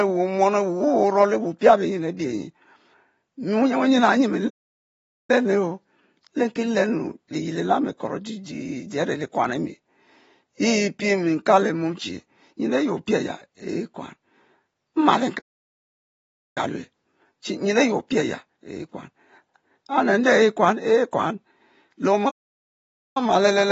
awu omuong ewe, wu ovuole we ofia binyren abie nyi, mi nwuyen nwuyen o’a’ nyi mi nleno, n lekikeuu liyel elami lsoro didide a’re li kuan emi, yi epie mi nka lo mom che nyen ayi we ofie aya ekuan, nmal nkalue che nyen ayi ofie aya ekuan, and eude ekuan, ekuan, le oma ma le le